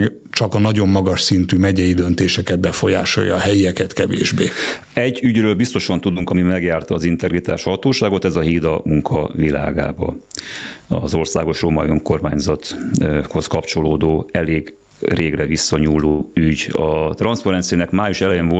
csak a nagyon magas szintű megyei döntéseket befolyásolja, a helyieket kevésbé. Egy ügyről biztosan tudunk, ami megjárta az integritás hatóságot, ez a híd a munka világába az Országos Római Önkormányzathoz kapcsolódó elég régre visszanyúló ügy. A transparency május elején